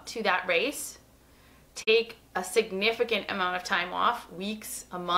to that race, take a significant amount of time off, weeks, a month